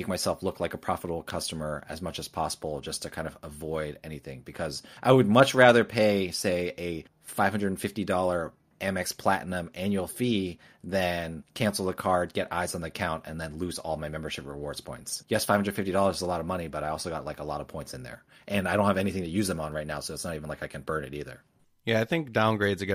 make myself look like a profitable customer as much as possible just to kind of avoid anything because I would much rather pay, say, a $550 Amex Platinum annual fee than cancel the card, get eyes on the account, and then lose all my membership rewards points. Yes, $550 is a lot of money, but I also got like a lot of points in there. And I don't have anything to use them on right now, so it's not even like I can burn it either. Yeah, I think downgrade's a good